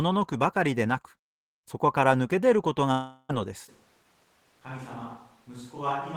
ののくばかりでなく、そこから抜け出ることがのです。神様、息子は今夢